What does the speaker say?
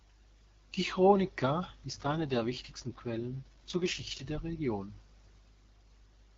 Die "Chronica" ist eine der wichtigsten Quellen zur Geschichte der Region.